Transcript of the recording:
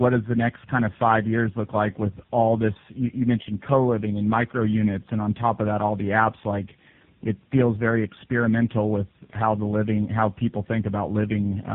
what does the next kind of five years look like with all this? You, you mentioned co-living and micro units, and on top of that, all the apps. Like it feels very experimental with how the living, how people think about living